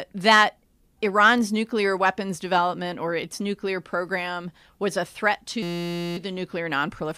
that Iran's nuclear weapons development or its nuclear program was a threat to the Nuclear Nonproliferation